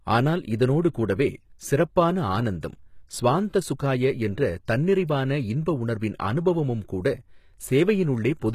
ஆனால் இதனோடு கூடவே சிறப்பான ஆனந்தம், ஸ்வாந்த சுகாய என்ற தன்னிறைவான இன்பஉணர்வின் அனுபவமும் கூட, சேவையினுள்ளே